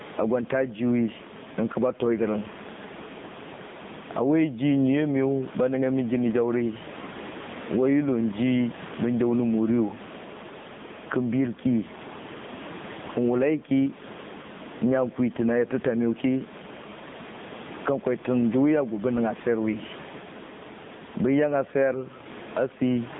a gwan taajiiyʊ wi nyəng kə ba tʊyi gərəng a wai ji nyuiya miyʊ ba nəngngai mən jɨnii jauri wa yulo ji bən jaʊ nən moriyʊ kən bɨrki kən wʊlai ki nya kwitən na yatəta miyʊ ki kən kwitən juwi a gʊ bən nəngnga swiyer ʊi, bən yang a swiyer a sei